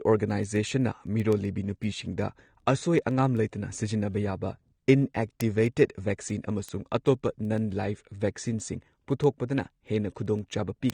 ꯑꯣꯔꯒꯅꯥꯏꯖꯦꯁꯟꯅ ꯃꯤꯔꯣꯜꯂꯤꯕꯤ ꯅꯨꯄꯤꯁꯤꯡꯗ ꯑꯁꯣꯏ ꯑꯉꯥꯝ ꯂꯩꯇꯅ ꯁꯤꯖꯤꯟꯅꯕ ꯌꯥꯕ ꯏꯟꯑꯦꯛꯇꯤꯚꯦꯇꯦꯗ ꯚꯦꯛꯁꯤꯟ ꯑꯃꯁꯨꯡ ꯑꯇꯣꯞꯄ ꯅꯟ ꯂꯥꯏꯕ ꯚꯦꯛꯁꯤꯟꯁꯤꯡ ꯄꯨꯊꯣꯛꯄꯗꯅ ꯍꯦꯟꯅ ꯈꯨꯗꯣꯡꯆꯥꯕ